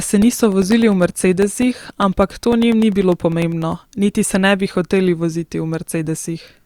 se niso vozili v mercedesih, ampak to njim ni bilo pomembno, niti se ne bi hoteli voziti v mercedesih.